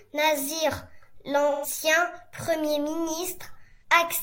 Nasir, l'ancien premier ministre,